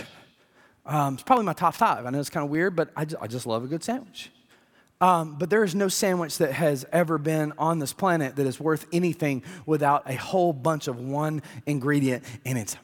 Um, it's probably my top five. I know it's kind of weird, but I just, I just love a good sandwich. Um, but there is no sandwich that has ever been on this planet that is worth anything without a whole bunch of one ingredient, and it's